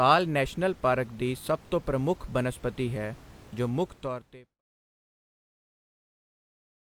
ਸਾਲ national park ਦੀ ਸਭ ਤੋਂ ਪ੍ਰਮੁੱਖ ਬਨਸਪਤੀ ਹੈ ਜੋ ਮੁੱਖ ਤੌਰ 'ਤੇ ਪਚਮੜੀ ਪਠਾਰ ਵਿੱਚ ਪਾਈ ਜਾਂਦੀ ਹੈ।